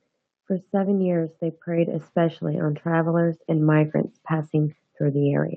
For seven years they preyed especially on travelers and migrants passing through the area.